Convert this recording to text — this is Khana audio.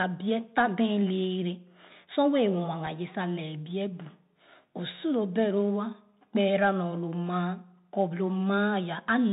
bie tadee iɛarɛ sor wɛɛ nwa ga ye sa lɛɛ bie bu o su lo beloo a kpeera nor lo maa kɔ lo maa aya a